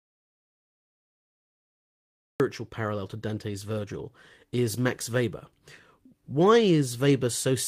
spiritual parallel to Dante's Virgil, is Max Weber. Why is Weber so